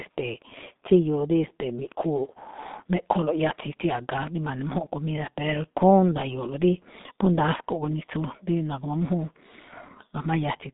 e̱ste̱e̱, tsíyoo dí, e̱ste̱e̱, mi̱ꞌkhuu, me̱ꞌkholo̱ꞌ yatsi̱i tsí a̱ga dí ma̱ne̱mújún comida, pero ikhúún nda̱yo̱o̱lo̱ꞌ dí phú ndasko̱ꞌ gunitsu dí na̱gu̱mamújúun ga̱jma̱á yatsi̱i